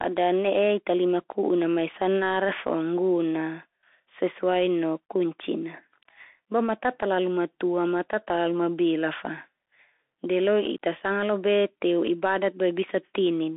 kada ne'e ita lima ku'un mai senar a fo nggun na sesuai no kunci na boma ta talalu matua ma ta talalu mabelanfa de lo ita sanga lobe, teu ibadat bo bisa tinin.